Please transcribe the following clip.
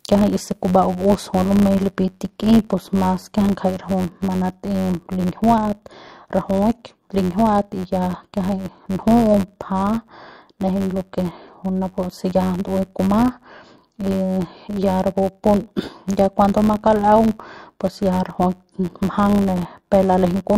kiajay se kuba'au ba'us juy lumey lipy tik'i pus mas kiajay ngajay rajuik mant'ey linjiuat rajuik linjiuat y ya kiajay nju'u pja nejeiñ napu se ya ndu'uey kuma y ya rapu pun ya cuando makal'aung pus ya rajuik mjang pe lalejeiñ